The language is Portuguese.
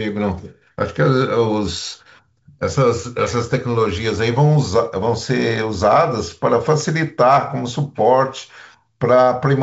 não. Acho que os, essas, essas tecnologias aí vão usa- vão ser usadas para facilitar como suporte, para